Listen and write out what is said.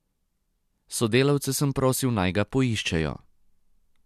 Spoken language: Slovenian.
Sodelavce sem prosil, naj ga poiščejo.